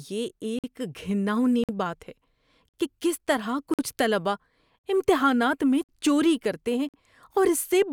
یہ ایک گھناؤنی بات ہے کہ کس طرح کچھ طلباء امتحانات میں چوری کرتے ہیں اور اس سے